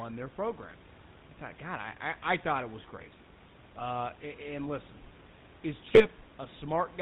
their program. I thought, God, I, I, I thought it was crazy. Uh, and listen, is Chip a smart